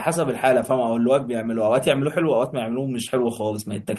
حسب الحاله فاهم او اللي واقف بيعملوه اوقات يعملوه حلو اوقات ما يعملوه مش حلو خالص ما